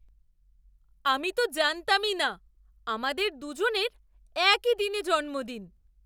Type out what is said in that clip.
আমি তো জানতামই না আমাদের দুজনের একই দিনে জন্মদিন!